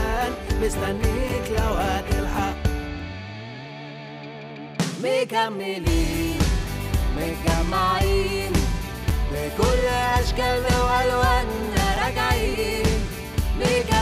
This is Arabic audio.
كان مستنيك لو هتلحق مكملين متجمعين بكل أشكال وألواننا راجعين لك